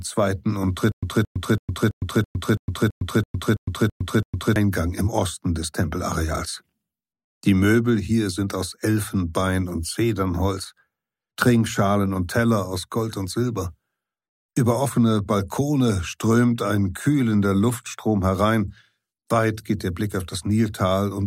zweiten und dritten Eingang im Osten des Tempelareals. Die Möbel hier sind aus Elfenbein und Zedernholz, Trinkschalen und Teller aus Gold und Silber. Über offene Balkone strömt ein kühlender Luftstrom herein, weit geht der Blick auf das Niltal und